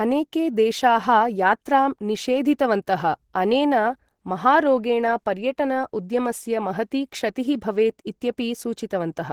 अनेके देशाः यात्रां निषेधितवन्तः, अनेन महारोगेण पर्यटन उद्यमस्य महती क्षतिः भवेत् इत्यपि सूचितवन्तः।